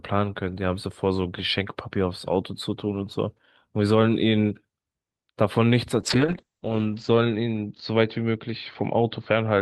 planen können. Die haben so vor, so Geschenkpapier aufs Auto zu tun und so. Und wir sollen ihnen davon nichts erzählen und sollen ihn so weit wie möglich vom Auto fernhalten,